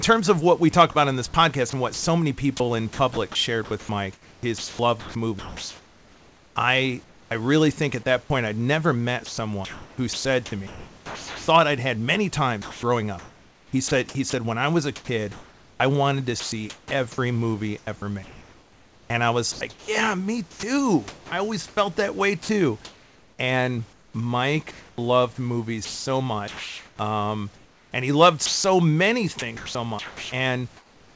terms of what we talk about in this podcast and what so many people in public shared with Mike his love of movies I I really think at that point I'd never met someone who said to me a, a thought I'd had many times growing up he said he said when I was a kid I wanted to see every movie ever made. And I was like, yeah, me too. I always felt that way too. And Mike loved movies so much. Um, and he loved so many things so much and